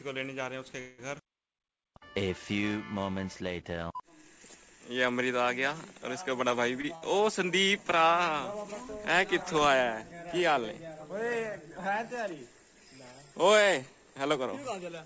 को लेने जा रहे हैं उसके घर ए फ्यू मोमेंट्स लेटर ये अमृत आ गया और इसका बड़ा भाई भी ओ संदीप रा है कितो आया है की हाल है ओए है तेरी ओए हेलो करो ओए